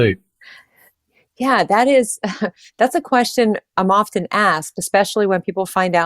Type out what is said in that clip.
Yeah, that is that's a question I'm often asked, especially when people find out